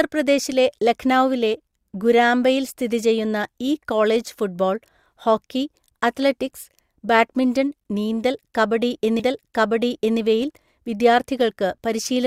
ഉത്തർപ്രദേശിലെ ലഖ്നൌവിലെ ഗുരാംബയിൽ സ്ഥിതി ചെയ്യുന്ന ഈ college football, hockey, athletics, badminton, നീന്തൽ, കബഡി എന്നിവയിൽ വിദ്യാർത്ഥികൾക്ക് പരിശീലനം